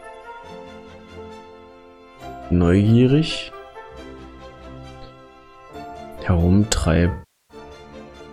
Neugierig. Herumtreiber.